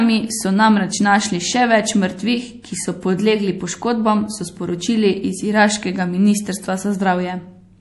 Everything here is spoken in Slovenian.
so namreč našli še več mrtvih, ki so podlegli poškodbam, so sporočili iz iraškega ministrstva za zdravje.